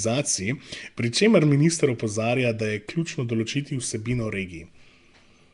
pri čemer minister opozarja, da je ključno določiti vsebino regij.